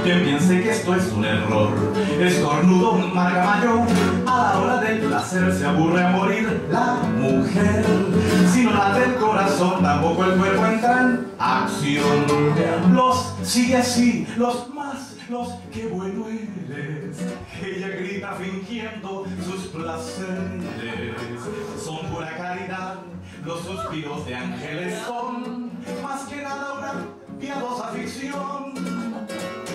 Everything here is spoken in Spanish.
Quien piense que esto es un error, estornudo un mayor, a la hora del placer se aburre a morir la mujer. Si no la del corazón, tampoco el cuerpo entra en acción. Los sigue así, los más, los que bueno eres. Ella grita fingiendo sus placeres. Son pura caridad, los suspiros de ángeles son